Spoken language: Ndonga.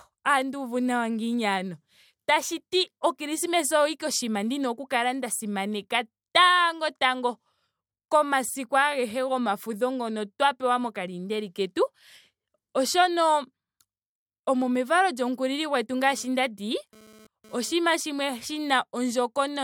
ohandi uvu nawa ngiini ano. Tashiti o krismesa oyo ashike oshinima ndina oku kala nda simaneka tango tango komasiku ahege gomafudho ngoka twa pewa mokalindeli ketu. Oshoka omo mevalo lyomukulili gwetu ngaashi ndati. oshinima shimwe shina ondjokokonona